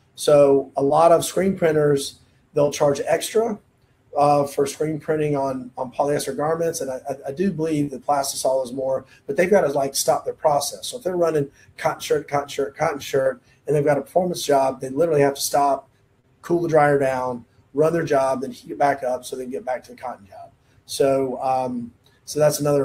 So a lot of screen printers they'll charge extra uh, for screen printing on on polyester garments, and I, I, do believe the plastisol is more, but they've got to like stop their process. So if they're running cotton shirt, cotton shirt, cotton shirt, and they've got a performance job, they literally have to stop, cool the dryer down, run their job, then heat it back up so they can get back to the cotton job. So um, so that's another